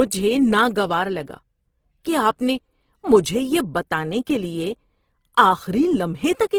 مجھے ناگوار لگا کہ آپ نے مجھے یہ بتانے کے لیے آخری لمحے تک